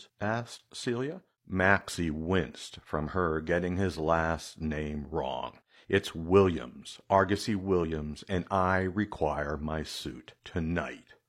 asked Celia. Maxie winced from her getting his last name wrong. It's Williams, Argosy Williams, and I require my suit tonight.